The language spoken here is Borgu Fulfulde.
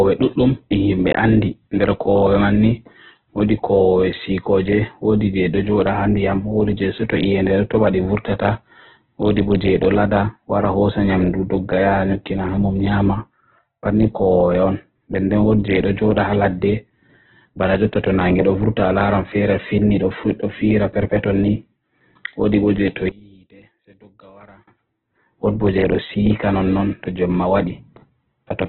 seɗɗa ɓe yahi fiya e jamfaaji, e